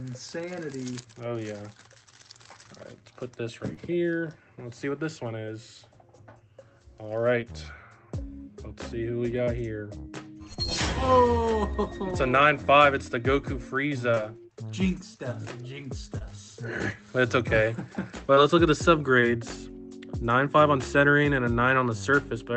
insanity. Oh, yeah. All right, let's put this right here. Let's see what this one is. All right, let's see who we got here. Oh! It's a 9-5, it's the Goku Frieza. Jinxed us, jinxed us. but it's okay. but let's look at the subgrades. 9-5 on centering and a 9 on the surface, but